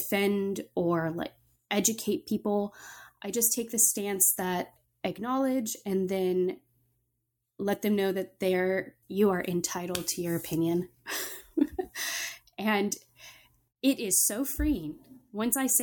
defend or like educate people, I just take the stance that acknowledge and then let them know that they're you are entitled to your opinion. and it is so freeing once I say